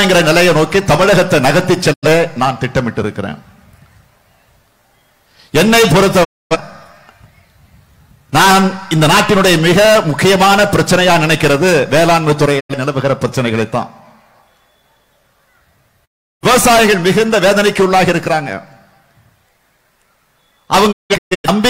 நிலையை நோக்கி தமிழகத்தை நகர்த்தி செல்லவே நான் திட்டமிட்டு இருக்கிறேன் என்னை பொறுத்தவரை நான் இந்த நாட்டினுடைய மிக முக்கியமான பிரச்சனையா நினைக்கிறது வேளாண்மை துறையில நிலவுகிற பிரச்சனைகளை தான் விவசாயிகள் மிகுந்த வேதனைக்கு உள்ளாக இருக்கிறாங்க அவங்களுக்கு நம்பிக்கை